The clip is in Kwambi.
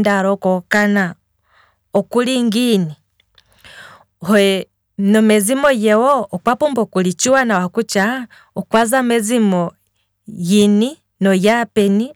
ndaala oku okana okuli ngiini, nomezimo lyawo okwa pumbwa okuli tshuwa kutya okwaza mezimo lini nolyaa peni,